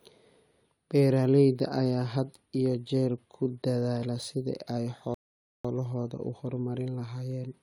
Beeralayda ayaa had iyo jeer ku dadaala sidii ay xoolahooda u horumarin lahaayeen.